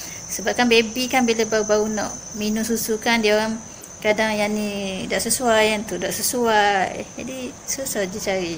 sebab kan baby kan bila baru-baru nak minum susu kan dia orang kadang yang ni tak sesuai yang tu tak sesuai jadi susah je cari